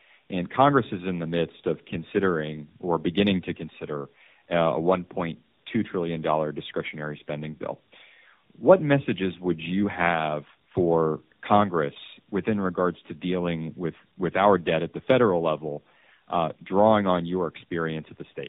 And Congress is in the midst of considering or beginning to consider uh, a $1.2 trillion discretionary spending bill. What messages would you have for Congress within regards to dealing with, with our debt at the federal level, uh, drawing on your experience at the state?